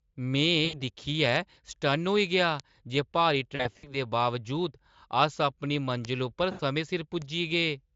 में एह् दिक्खियै सटन्न होई गेआ जे भारी ट्रैफिक दे बावजूद, अस अपनी मंजला उप्पर समें सिर पुज्जी गे! "